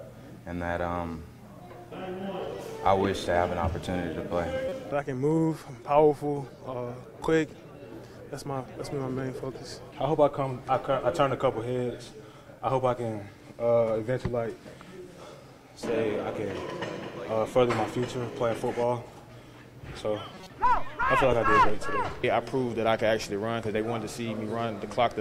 and that um, I wish to have an opportunity to play. I can move, I'm powerful, uh, quick. That's my that's my main focus. I hope I come I, I turn a couple heads. I hope I can uh, eventually like say I can uh, further my future playing football. So I feel like I did great today. Yeah, I proved that I could actually run because they wanted to see me run the clock the